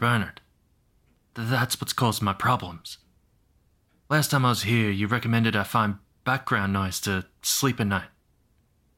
Bernard. Th- that's what's caused my problems. Last time I was here, you recommended I find background noise to sleep at night.